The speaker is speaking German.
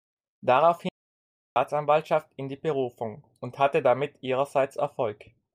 Daraufhin Staatsanwaltschaft in die Berufung und hatte damit ihrerseits Erfolg.